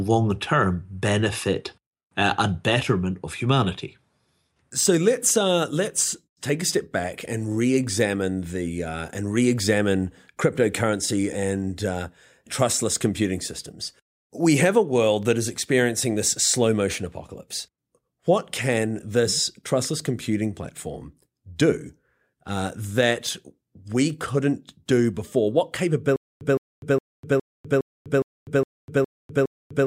long term benefit uh, and betterment of humanity. So let's uh, let's take a step back and re-examine the uh, and re-examine cryptocurrency and uh, trustless computing systems. We have a world that is experiencing this slow motion apocalypse. What can this trustless computing platform do uh, that we couldn't do before? What capability to